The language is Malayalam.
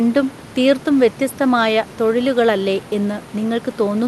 രണ്ടും തീർത്തും വ്യത്യസ്തമായ തൊഴിലുകളല്ലേ എന്നു നിങ്ങൾക്കു